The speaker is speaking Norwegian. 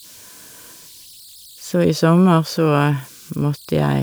Så i sommer så måtte jeg...